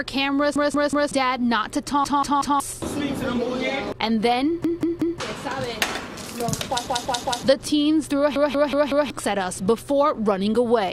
cameras, telling the dad not to talk to us. And then... The teens threw a handful of rocks at us before running away.